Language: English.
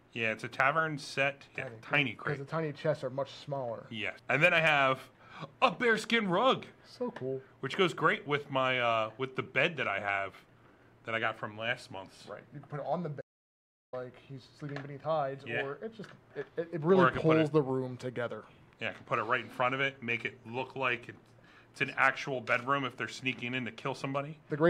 Yeah, it's a tavern set. Tiny, yeah, tiny crate. Because the tiny chests are much smaller. Yes. And then I have a bearskin rug. So cool. Which goes great with my uh, with the bed that I have that I got from last month's. Right. You can put it on the bed like he's sleeping beneath hides, yeah. or it just it, it really pulls it, the room together. Yeah, I can put it right in front of it, make it look like it's an actual bedroom if they're sneaking in to kill somebody. The great